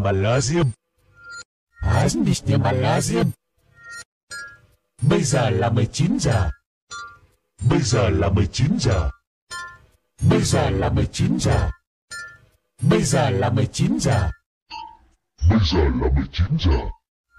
Malaysium. Hãy nicht như Malaysium. Bây giờ là 19 giờ. Bây giờ là 19 giờ. Bây giờ là 19 giờ. Bây giờ là 19 giờ. Bây giờ là 19 giờ.